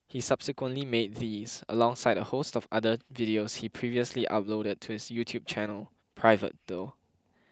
he subsequently made these alongside a host of other videos he previously uploaded to his YouTube channel private though